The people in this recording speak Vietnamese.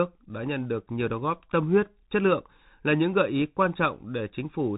nước đã nhận được nhiều đóng góp tâm huyết, chất lượng là những gợi ý quan trọng để chính phủ